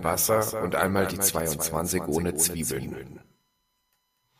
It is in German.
ein Wasser und einmal die zweiundzwanzig ohne Zwiebeln.